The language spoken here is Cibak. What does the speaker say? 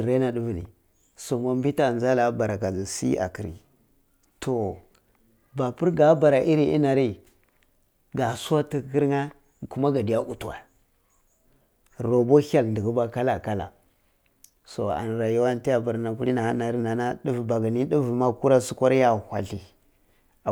raina ndiffe ni somobinta je la bar aka shi akiri toh babur ga bwa irin i nari ka suwati gir ya kuma kadiye puti wey sir rabo hyal ndi hiba kala-kala so ani rayuwa ni ti ya bara kulimi ahanari nam nena diff baki lai ndiffe ma kura mukwar ya walli